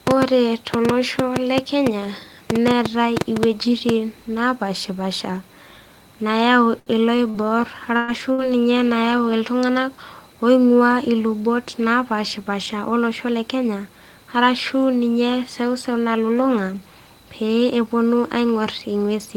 Ore tolosho le Kenya neetai iwuejit naapaashipaasha nayau iloibor arashu ninye nayau iltung'anak oing'ua ilubot napaashipaasha olosho le Kenya arashu ninye eseuseu nalulung'a pee eponu aing'or ing'uesin.